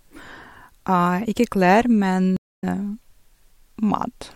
Ikke klær, men mat.